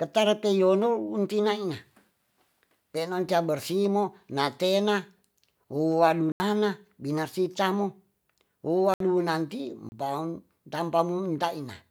keta depoyono untni ina penocabersimo natena ualunana binarsitamo uadunanti mpang tamumutaina